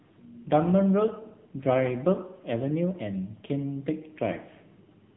Dunman Road Dryburgh Avenue and Kian Teck Drive